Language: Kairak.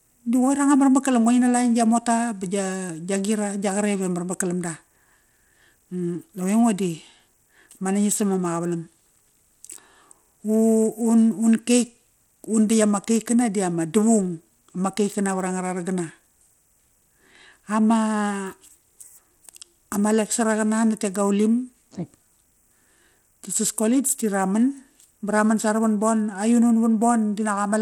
Di qoir anga marmarkalam, qoi ngi na la gia mota, ba gia, gia gira gia qare i marmarkalam da. Dap aingo di ma nangis am ama qavalam. U, un cake, un ditk ama cake kana di ama davung ma cake kana varangararang gana. Ama, ama lecturer qana net e Gaulim, Teachers College di ra man, ba raman sara vanibon. Aiun un vanbon di nak ama